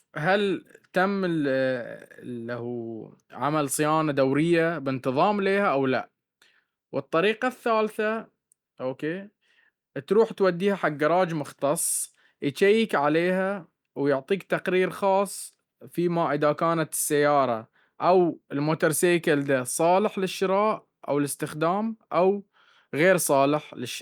ثالثا توديها الى قراج مختص يفحصها ويعطيك تقرير بناءا عليه تقدر تاخذ قرار في الشراء من